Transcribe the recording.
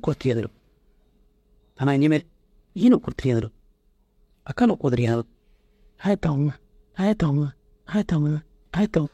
kurtur yenirig, tan añimare yî na kurtur yrnirig, aka na kuudur yenirig. Aya taŋu aya taŋu, aya taŋu,